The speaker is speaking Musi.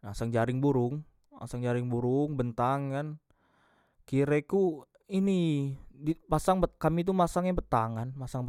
masang jareng borong maseng jareng borong bentang kan kire ku ini pasang an kami tu pasang petang kan masang